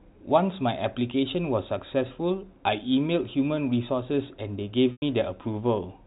once my application was successful I emailed human resources and they gave me their approval